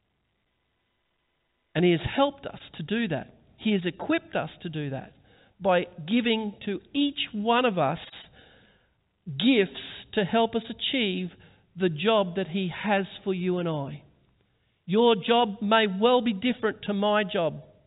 And He has helped us to do that. He has equipped us to do that by giving to each one of us gifts to help us achieve the job that He has for you and I. Your job may well be different to my job.